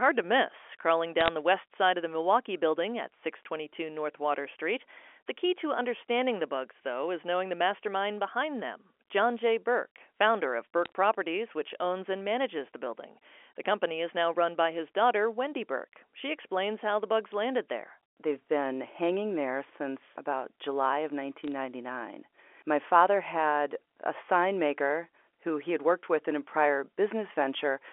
hard to miss. Crawling down the west side of the Milwaukee building at 622 North Water Street. The key to understanding the bugs, though, is knowing the mastermind behind them, John J. Burke, founder of Burke Properties, which owns and manages the building. The company is now run by his daughter, Wendy Burke. She explains how the bugs landed there. They've been hanging there since about July of 1999. My father had a sign maker who he had worked with in a prior business venture